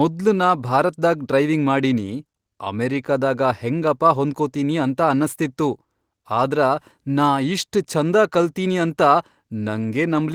ಮೊದ್ಲ್ ನಾ ಭಾರತ್ದಾಗ್ ಡ್ರೈವಿಂಗ್ ಮಾಡಿನಿ ಅಮೆರಿಕಾದಾಗ ಹೆಂಗಪಾ ಹೊಂದ್ಕೋತಿನಿ ಅಂತ ಅನಸ್ತಿತ್ತು, ಆದ್ರ ನಾ ಇಷ್ಟ್ ಛಂದ ಕಲ್ತಿನಿ ಅಂತ ನಂಗೇ